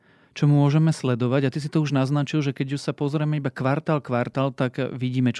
čo môžeme sledovať. A ty si to už naznačil, že keď už sa pozrieme iba kvartál, kvartál, tak vidíme